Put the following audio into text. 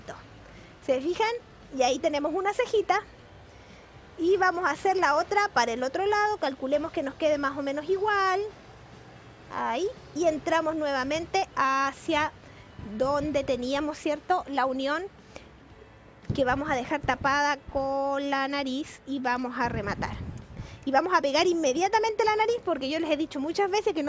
se fijan y ahí tenemos una cejita y vamos a hacer la otra para el otro lado calculemos que nos quede más o menos igual ahí y entramos nuevamente hacia donde teníamos cierto la unión que vamos a dejar tapada con la nariz y vamos a rematar y vamos a pegar inmediatamente la nariz porque yo les he dicho muchas veces que no